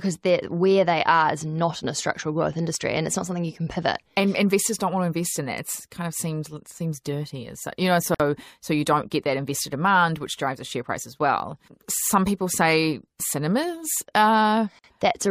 because where they are is not in a structural growth industry and it's not something you can pivot. And investors don't want to invest in that. It's kind of seems seems dirty as you know, so so you don't get that investor demand which drives the share price as well. Some people say cinemas uh, that's a